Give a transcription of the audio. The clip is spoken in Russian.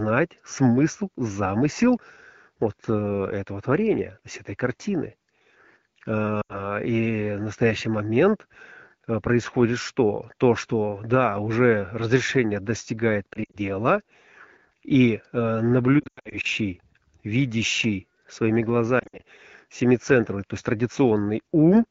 смысл, замысел вот этого творения, то есть этой картины. И в настоящий момент происходит что? То, что, да, уже разрешение достигает предела, и наблюдающий, видящий своими глазами семицентровый, то есть традиционный ум